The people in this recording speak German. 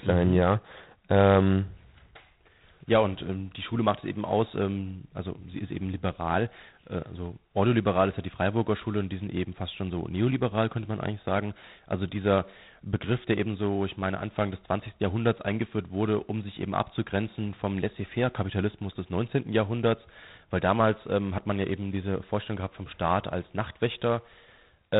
sein, mhm. ja. Ähm, ja, und ähm, die Schule macht es eben aus, ähm, also sie ist eben liberal äh, also ordoliberal ist ja die Freiburger Schule und die sind eben fast schon so neoliberal, könnte man eigentlich sagen. Also dieser Begriff, der eben so, ich meine, Anfang des 20. Jahrhunderts eingeführt wurde, um sich eben abzugrenzen vom Laissez-faire-Kapitalismus des 19. Jahrhunderts, weil damals ähm, hat man ja eben diese Vorstellung gehabt vom Staat als Nachtwächter.